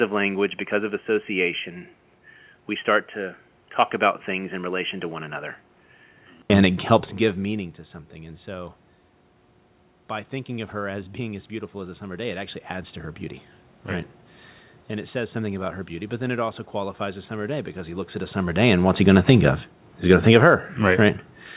of language, because of association, we start to talk about things in relation to one another. Mm-hmm. And it helps give meaning to something. And so, by thinking of her as being as beautiful as a summer day, it actually adds to her beauty. Right. right. And it says something about her beauty, but then it also qualifies a summer day because he looks at a summer day and what's he going to think of? He's going to think of her. Right. Right.